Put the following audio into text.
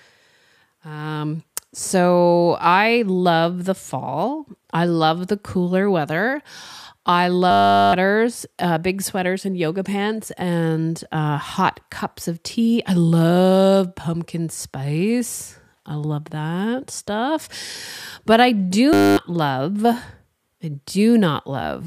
um, so I love the fall. I love the cooler weather. I love sweaters, uh, big sweaters and yoga pants and uh, hot cups of tea. I love pumpkin spice. I love that stuff. But I do not love, I do not love